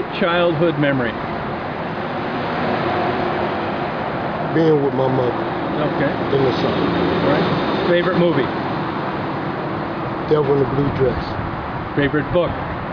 childhood memory? Being with my mother. Okay. In the sun. Right. Favorite movie? Devil in the Blue Dress. Favorite book?